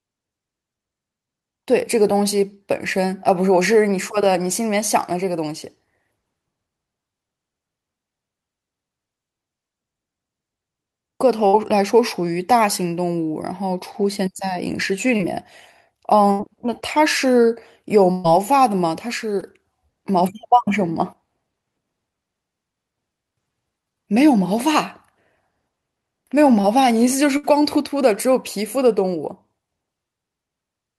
对，这个东西本身，啊，不是，我是你说的，你心里面想的这个东西，个头来说属于大型动物，然后出现在影视剧里面。嗯，那它是有毛发的吗？它是毛发旺盛吗？没有毛发，没有毛发，你意思就是光秃秃的，只有皮肤的动物，